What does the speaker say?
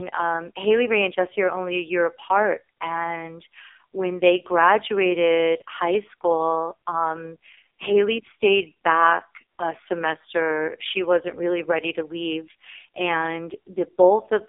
um, hayley rae and jesse are only a year apart and when they graduated high school um, haley stayed back a semester. She wasn't really ready to leave. And the both of